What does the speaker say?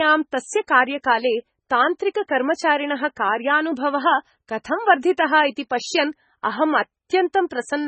तस्य कार्यकाले तान्त्रिककर्मचारिणः कार्यानुभवः कथं वर्धितः इति पश्यन् अहं अत्यन्तं प्रसन्नः